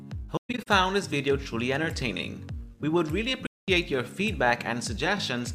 Hope you found this video truly entertaining. We would really appreciate your feedback and suggestions